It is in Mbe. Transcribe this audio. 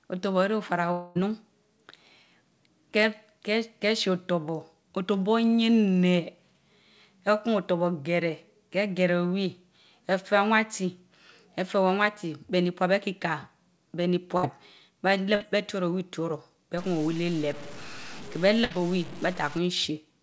Otorbor oreh ofara onun, neh keh shie otorbor, otorbor oyineh eeh kun otorbor gereh, egereh owi eeh feh anwati, eeh feh owi anwati, behni puad beh kikaa. behni puad beh leb, beh tioro wi tioro beh kun owi liilehb. Beh lehb owi, bétah kun owi shi